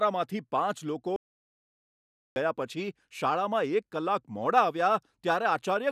અમારામાંથી પાંચ લોકો ગયા પછી શાળામાં એક કલાક મોડા આવ્યા ત્યારે આચાર્ય